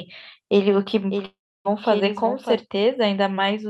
Ele, o que, que vão fazer com certeza, ainda mais